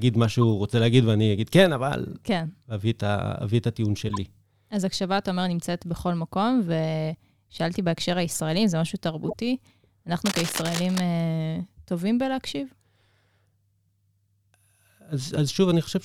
להגיד מה שהוא רוצה להגיד, ואני אגיד כן, אבל... כן. ואביא את, אביא את הטיעון שלי. אז הקשבה, אתה אומר, נמצאת בכל מקום, ושאלתי בהקשר הישראלי, אם זה משהו תרבותי, אנחנו כישראלים אה, טובים בלהקשיב? אז, אז שוב, אני חושב